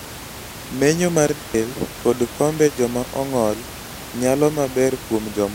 menyo mar del kod kombe jo ma ong'ol nyalo maber kuom